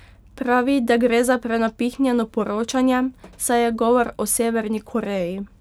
Pravi, da gre za prenapihnjeno poročanje, saj je govor o Severni Koreji.